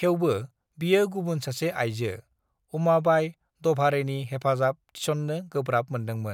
"थेवबो, बियो गुबुन सासे आइजो, उमाबाइ द'भाड़ेनि हेफाजाब थिसन्नो गोब्राब मोन्दोंमोन।"